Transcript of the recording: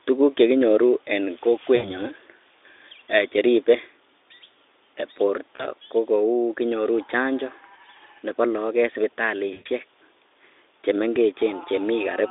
Tukuk chekinyoru en kokwenyon cheribe borto ko kouu kinyoru chanjo nebo look en sipitalishek chemeng'echen chemii karibu